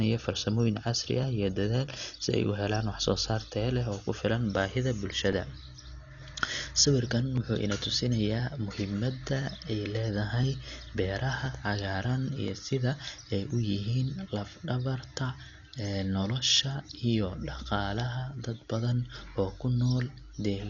farsamooyin casri ah iyo dadaal badan si ay u helaan wax soo saar tayo leh oo ku filan baahida bulshada. Sawirkan wuxuu ina tusayaa muhiimadda ay leedahay beeraha cagaaran iyo sida ay u yihiin laf-dhabarta nolosha iyo dhaqaalaha dad badan oo ku nool